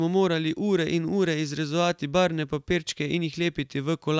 smo morali ure in ure izrezovati barvne papirčke in jih lepiti v